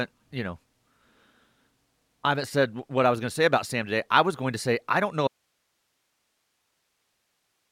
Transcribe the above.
You know, I haven't said what I was going to say about Sam today. I was going to say I don't know